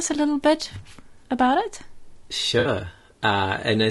us a little bit about it? Sure. Uh, and as